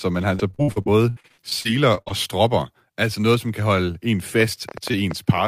så man har altså brug for både seler og stropper, altså noget, som kan holde en fast til ens partner,